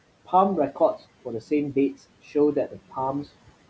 pump records for the same dates show that the pumps